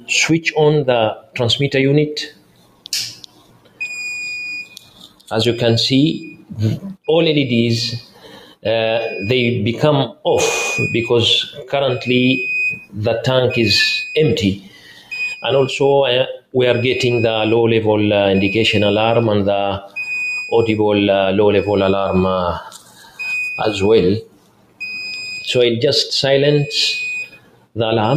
switch on the transmitter unit. As you can see, all LEDs uh, they become off because currently the tank is empty and also uh, we are getting the low level uh, indication alarm and the audible uh, low level alarm uh, as well so it just silence the alarm